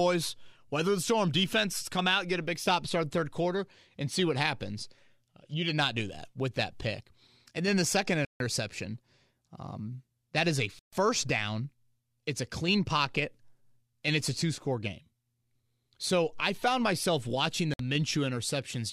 boys. Weather the storm, defense, come out, get a big stop, start the third quarter, and see what happens. Uh, you did not do that with that pick. And then the second interception, um, that is a first down. It's a clean pocket, and it's a two score game. So I found myself watching the Minshew interceptions